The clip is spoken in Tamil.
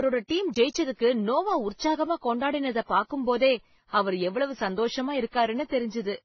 அவரோட டீம் ஜெயிச்சதுக்கு நோவா உற்சாகமா கொண்டாடினதப் பாக்கும்போதே அவர் எவ்வளவு சந்தோஷமா இருக்காருன்னு தெரிஞ்சுது.